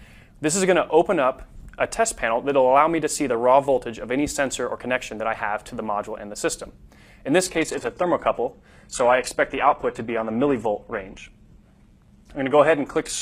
This is going to open up a test panel that'll allow me to see the raw voltage of any sensor or connection that I have to the module and the system. In this case, it's a thermocouple, so I expect the output to be on the millivolt range. I'm going to go ahead and click